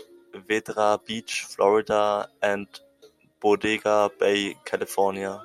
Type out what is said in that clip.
Vedra Beach, Florida, and Bodega Bay, California.